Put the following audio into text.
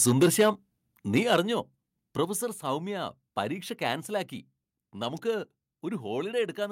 സുന്ദർശ്യാം, നി അറിഞ്ഞോ ? പ്രൊഫസർ സൗമ്യ പരീക്ഷ ക്യാൻസൽ ആക്കി, നമുക്ക് ഒരു ഹോളിഡേ എടുക്കാന്ന്